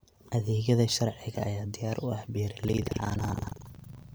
Adeegyada sharciga ayaa diyaar u ah beeralayda caanaha.